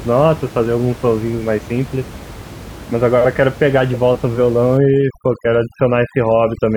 notas, fazer alguns sonzinhos mais simples. Mas agora eu quero pegar de volta o violão e, pô, quero adicionar esse hobby também,